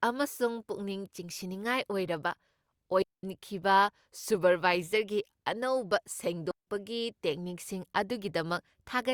ꯑꯃꯁꯨꯡ ꯄꯨꯛꯅꯤꯡ ꯆꯤꯡꯁꯤꯟꯅꯤꯡꯉꯥꯏ ꯑꯣꯏꯔꯕ ꯑꯣꯏꯍꯟꯈꯤꯕ ꯁꯨꯄꯔꯚꯥꯏꯖꯔꯒꯤ ꯑꯅꯧꯕ ꯁꯦꯡꯗꯣꯛꯄꯒꯤ ꯇꯦꯛꯅꯤꯛꯁꯤꯡ ꯑꯗꯨꯒꯤꯗꯃꯛ